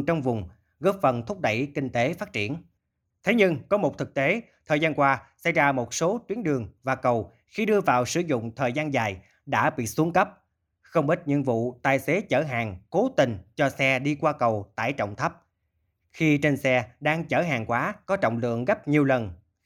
trong vùng, góp phần thúc đẩy kinh tế phát triển. Thế nhưng, có một thực tế, thời gian qua xảy ra một số tuyến đường và cầu khi đưa vào sử dụng thời gian dài đã bị xuống cấp. Không ít những vụ tài xế chở hàng cố tình cho xe đi qua cầu tải trọng thấp. Khi trên xe đang chở hàng quá có trọng lượng gấp nhiều lần,